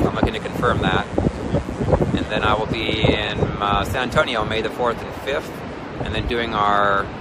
I'm looking to confirm that then I will be in uh, San Antonio May the 4th and 5th, and then doing our